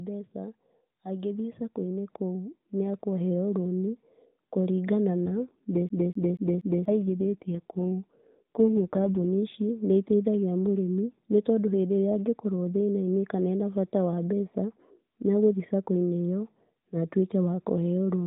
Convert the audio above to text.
mbeca, angĩthiĩ Sacco-inĩ nĩ akũheo rũni, kũringana na mbeca aigithĩtie kũu, kũgwo kambũni ici nĩ iteithagia mũrĩmi, nĩ tondũ rĩrĩ angĩkorwo thĩna -inĩ kana rĩrĩa angĩkorwo kana ena bata wa mbeca, nĩ agũthiĩ Sacco-inĩ ĩyo, na atwĩke wakũheo